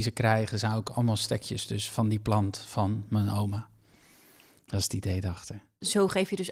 ze krijgen, zijn ook allemaal stekjes dus van die plant van mijn oma. Dat is het idee dachten. Zo geef je dus